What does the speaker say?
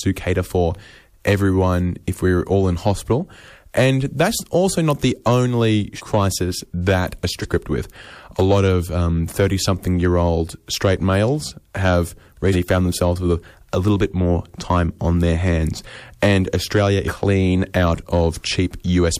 to cater for everyone if we are all in hospital. And that's also not the only crisis that Australia gripped with. A lot of um, 30 something year old straight males have recently found themselves with a, a, little bit more time on their hands and Australia is clean out of cheap USB